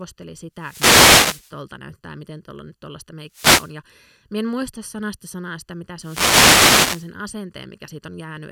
arvosteli sitä, että miten tuo nyt tuolta näyttää, miten tuolla nyt tuollaista meikkiä on. Ja minä en muista sanasta sanaa sitä, mitä se on sanonut, mutta minä muistan sen asenteen, mikä siitä on jäänyt.